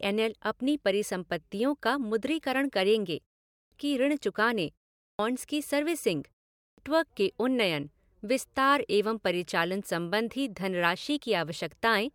N L अपनी परिसंपत्तियों का मुद्रीकरण करेंगे ताकि ऋण चुकाने, बॉन्ड्स की सर्विसिंग, नेटवर्क के उन्नयन, विस्तार एवं परिचालन संबंधी धनराशि की आवश्यकताएं